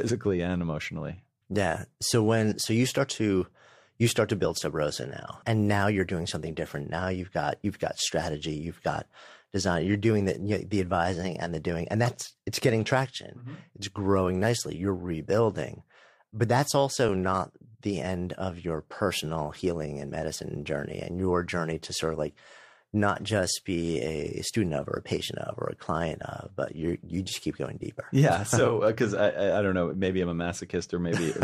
physically and emotionally. Yeah. So when so you start to you start to build sub rosa now and now you're doing something different now you've got you've got strategy you've got design you're doing the you know, the advising and the doing and that's it's getting traction mm-hmm. it's growing nicely you're rebuilding but that's also not the end of your personal healing and medicine journey and your journey to sort of like not just be a student of or a patient of or a client of, but you you just keep going deeper. yeah. So because uh, I, I don't know maybe I'm a masochist or maybe